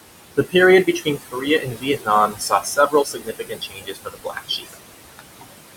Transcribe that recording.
The period between Korea and Vietnam saw several significant changes for the Black Sheep.